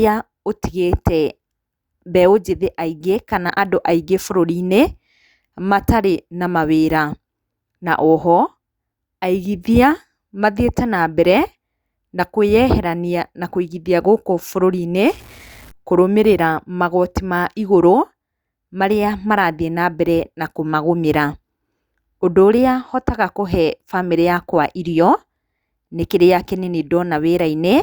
ũrĩa ũtigĩte mbeu njĩthĩ aingĩ kana andũ aingĩ bũrũri-inĩ matarĩ na mawĩra. Na o ho, aigithia mathiĩte na mbere na kũĩyeherania na kũigithia gũkũ bũrũri-inĩ, kũrũmĩrĩra magoti ma igũrũ marĩa marathiĩ na mbere na kũmagũmĩra. Ũndũ urĩa hotaga kũhe bamĩrĩ yakwa irio, nĩ kĩrĩa kĩnini ndona wĩra-inĩ,